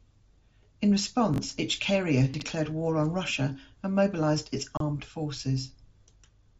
In response Ichkeria declared war on Russia and mobilised its armed forces.